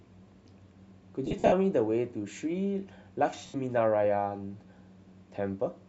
could you tell me the way to Shree Lakshminarayanan Temple